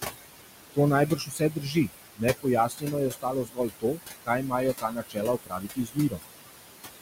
To najbrž vse drži, nepojasnjeno je ostalo zgolj to, kaj imajo ta načela opraviti z mirom.